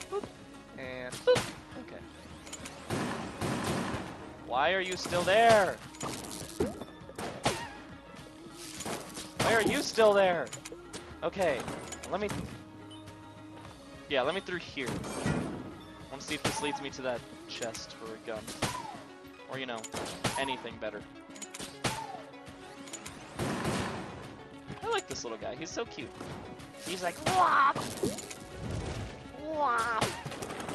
Why are you still there? Why are you still there? Okay, let me... Yeah, let me through here. I want to see if this leads me to that chest for a gun. Or, you know, anything better. I like this little guy. He's so cute. He's like, wop! Wop!